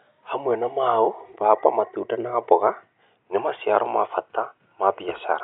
Hamwe na mau, mbamba, matunda, na mboga nĩ maciaro ma bata ma biashara.